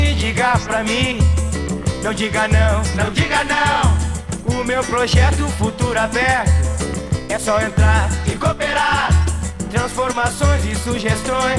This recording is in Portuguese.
diga pra mim. Não diga não, não diga não. O meu projeto futuro aberto é só entrar e cooperar. Transformações e sugestões